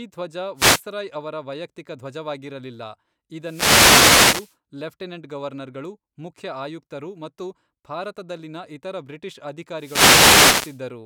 ಧ್ವಜ ವೈಸರಾಯ್ ಅವರ ವೈಯಕ್ತಿಕ ಧ್ವಜವಾಗಿರಲಿಲ್ಲ, ಇದನ್ನು ಗವರ್ನರ್ಗಳು, ಲೆಫ್ಟಿನೆಂಟ್ ಗವರ್ನರ್ಗಳು, ಮುಖ್ಯ ಆಯುಕ್ತರು ಮತ್ತು ಭಾರತದಲ್ಲಿನ ಇತರ ಬ್ರಿಟಿಷ್ ಅಧಿಕಾರಿಗಳು ಸಹ ಬಳಸುತ್ತಿದ್ದರು.